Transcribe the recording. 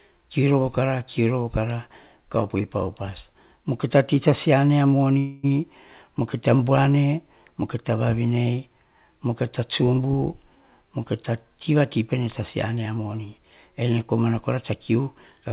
Kiu rava kora, kiu rovakora kan opoem pa upas. Mukai ta ti tsa se ane ta moni, mukai ta buane, mukai ta vavinei, mukai ta tsubu, mukai ta tivati peene, tsa se ane ta moni. Ene komana kora tsa, kiu ka